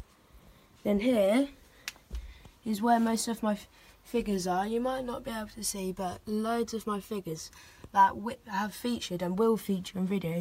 Then here is where most of my figures are. You might not be able to see, but loads of my figures that have featured and will feature in videos